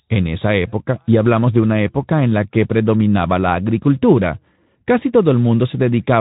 en esa época, y hablamos de una época en la que predominaba la agricultura, casi todo el mundo se dedicaba